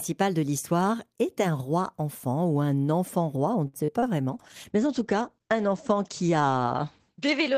principal de l'histoire est un roi enfant ou un enfant roi, on ne sait pas vraiment, mais en tout cas, un enfant qui a des vélos